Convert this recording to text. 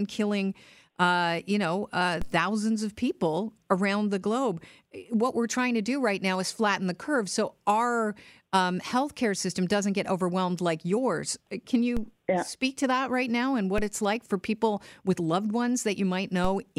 and killing uh, you know, uh, thousands of people around the globe. What we're trying to do right now is flatten the curve so our um, healthcare system doesn't get overwhelmed like yours. Can you yeah. speak to that right now and what it's like for people with loved ones that you might know